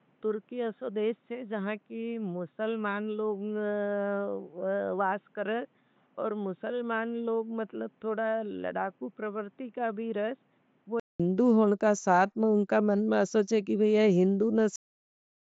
अशो देश हैं जहांकी मुसल्मान लोग वास कर रहे हैं। और मुसल्मान लोग मतलब थोड़ा लडाकू प्रमर्टी का भी रश वो हिंदू होनका सात्म उनका मन में अशो चे। की वे ये हिंदू नसे कठर